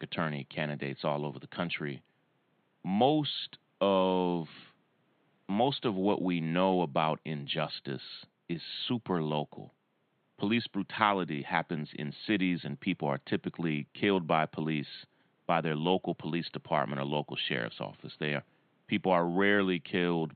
attorney candidates all over the country, most of most of what we know about injustice is super local. Police brutality happens in cities and people are typically killed by police by their local police department or local sheriff's office. They are, people are rarely killed